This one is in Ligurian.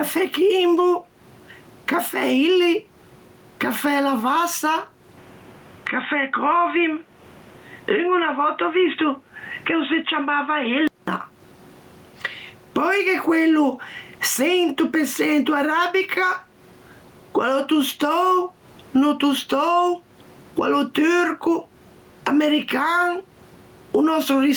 Cafè Kimbo, cafè Illy, cafè Lavassa, cafè Covim, un unna vòtta ò visto che o se ciammava Elena, pöi gh'é quello çento pe çento arabica, quello tostou, no tostou, quello turco, american, o nòstro